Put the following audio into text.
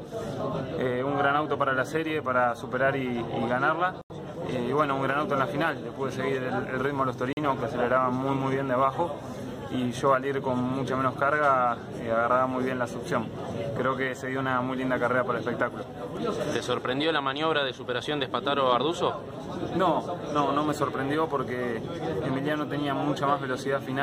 eh, un gran auto para la serie, para superar y, ganarla, y bueno, un gran auto en la final, le pude seguir el, ritmo a los torinos que aceleraban muy muy bien debajo. abajo, y yo al ir con mucha menos carga eh, agarraba muy bien la succión. Creo que se dio una muy linda carrera para el espectáculo. ¿Te sorprendió la maniobra de superación de Espataro Arduzo? No, no, no me sorprendió porque Emiliano tenía mucha más velocidad final,